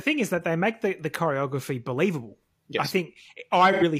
thing is that they make the, the choreography believable. Yes. I think I really